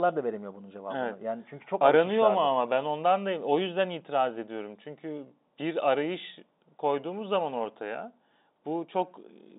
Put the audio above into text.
da veremiyor bunun cevabını. Evet. Yani çünkü çok aranıyor mu ama ben ondan da o yüzden itiraz ediyorum. Çünkü bir arayış koyduğumuz zaman ortaya bu çok